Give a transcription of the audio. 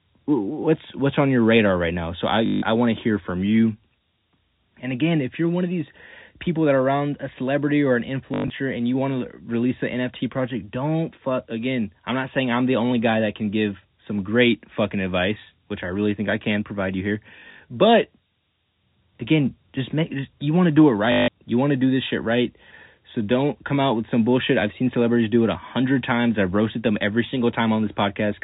what's what's on your radar right now so i i want to hear from you and again if you're one of these people that are around a celebrity or an influencer and you want to release an nft project don't fuck again i'm not saying i'm the only guy that can give some great fucking advice which i really think i can provide you here but again just make just, you want to do it right you want to do this shit right so don't come out with some bullshit. I've seen celebrities do it a hundred times. I've roasted them every single time on this podcast